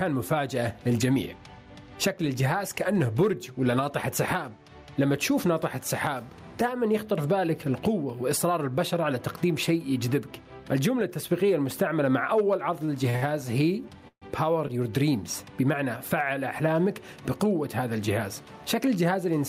مفاجأة للجميع شكل الجهاز كأنه برج ولا ناطحة سحاب لما تشوف ناطحة سحاب دائما يخطر في بالك القوة وإصرار البشر على تقديم شيء يجذبك الجملة التسويقية المستعملة مع أول عرض للجهاز هي Power Your Dreams بمعنى فعل أحلامك بقوة هذا الجهاز شكل الجهاز